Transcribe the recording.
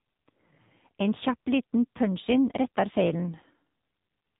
Ein kjapp liten punch-in rettar feilen.